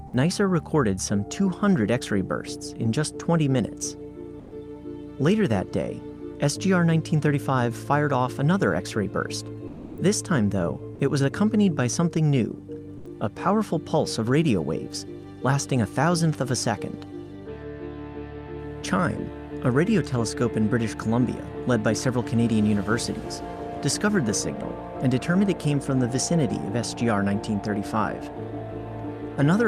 NICER recorded some 200 X ray bursts in just 20 minutes. Later that day, SGR 1935 fired off another X ray burst. This time, though, it was accompanied by something new a powerful pulse of radio waves lasting a thousandth of a second. Chime, a radio telescope in British Columbia, led by several Canadian universities, discovered the signal and determined it came from the vicinity of SGR 1935. Another